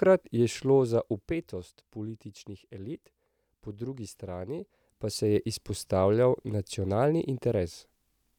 je šlo za vpetost političnih elit, po drugi strani pa se je izpostavljal nacionalni interes.